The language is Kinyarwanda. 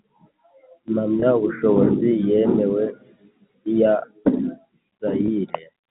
impamyabushobozi yemewe niya zayire